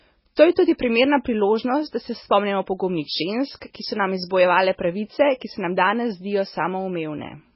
To je tudi primerna priložnost, da se spomnimo pogumnih žensk, ki so nam izbojevale pravice, ki se nam danes zdijo samoumevne.